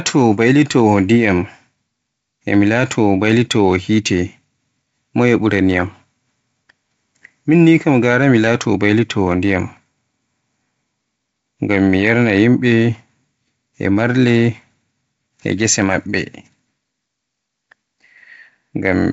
laato mbaylitowo ndiyam e mi laato mbaylitowo hite moye ɓuraniyaam, min kam gara MI laato mbaylitowo ndiyam, ngam mi yarna yimɓe, e marle e gese maɓɓe, ngam